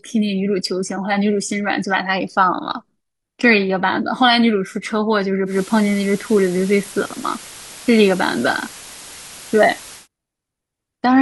替那个女主求情，后来女主心软就把他给放了，这是一个版本。后来女主出车祸就是碰见那只兔子就自己死了嘛，这是一个版本。对，当